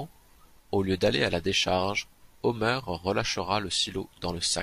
au lieu d'aller à la décharge, Homer relâchera le silo dans le